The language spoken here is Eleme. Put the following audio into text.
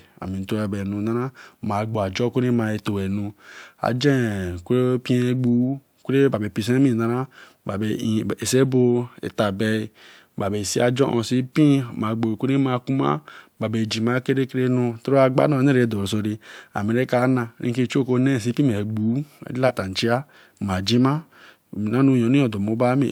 toray agba ra do sorri e ka nay ra ki chu onne ki bue ma jima.